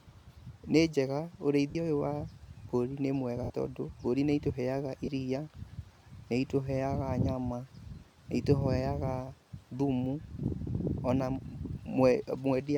Nĩ njega, ũrĩithia ũyũ wa mbũri nĩ mwega tondũ, mbũri nĩ itũheaga iriia, nĩ itũheaga nyama, nĩitũheaga thumu ona mwendia